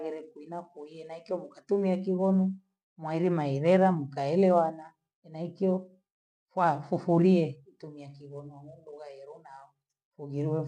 kuina kui nakyo mkatume akivono, mwali mwaelela mkaelewana na ikyo kwa susulie tumie kivono nimbule aelonao kugilusu